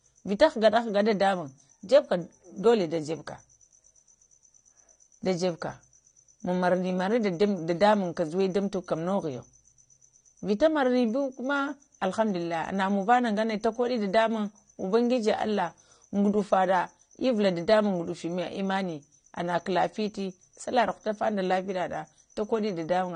vita həɗ ɗaɗa hasa dadamaŋm na jebə ka doləh da ŋebuka, da ŋebuka, muŋ-marədumaɗa dadamaŋm kam ka juwə da mutuku kam ma nohgho vita marine buwo kumə alhamdulillahi na maŋvana ŋgaŋe tukodə dadamuŋmubangiji allah guɗ faɗə əvula da damuŋm ɗuɗfə mai əmmanə ənna kalafəta, sallahɗa ufatafa da lafiya ɗa tuƙoɗə dadamuŋɗa,